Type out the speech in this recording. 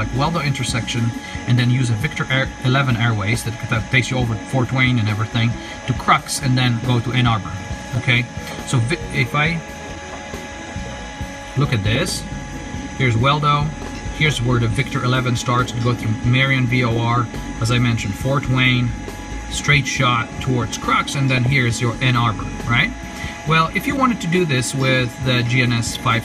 like Waldo intersection and then use a Victor Air 11 Airways that, that takes you over Fort Wayne and everything to Crux and then go to Ann Arbor. Okay, so if I look at this, here's Waldo, here's where the Victor 11 starts to go through Marion VOR, as I mentioned, Fort Wayne, straight shot towards Crux, and then here's your Ann Arbor, right? Well, if you wanted to do this with the GNS 530,